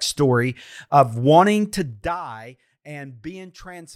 backstory of wanting to die and being transformed